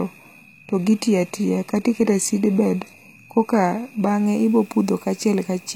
to giti atiya kata iketo e seedbed koka bang'e ibiro pudho kachiel achiel